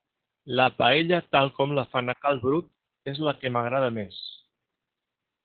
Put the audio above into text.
La paella tal com la fan a cal Brut és la que m'agrada més.